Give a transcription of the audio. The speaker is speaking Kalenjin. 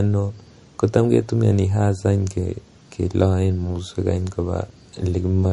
ano kotom Ke tumioni hearse Ke loen muswek koba Ole kimoe